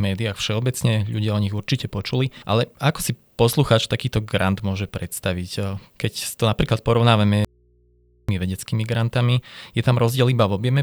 médiách všeobecne, ľudia o nich určite počuli, ale ako si poslucháč takýto grant môže predstaviť. Keď to napríklad porovnávame vedeckými grantami, je tam rozdiel iba v objeme